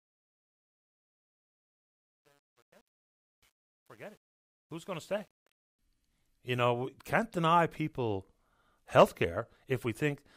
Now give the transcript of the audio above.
also zero health care, then retention, pff, forget it. Who's going to stay? You know, we can't deny people health care if we think